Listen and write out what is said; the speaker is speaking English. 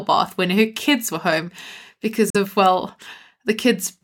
bath when her kids were home because of, well, the kids'